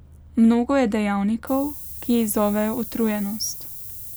Mnogo je dejavnikov, ki izzovejo utrujenost.